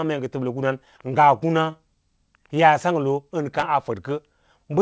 ngə təblə kudan ngaa kuna yas sanglo ən kaã a fədkə, bə